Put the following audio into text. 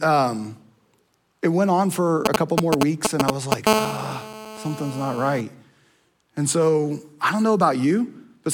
um, it went on for a couple more weeks. And I was like, uh, Something's not right. And so I don't know about you. But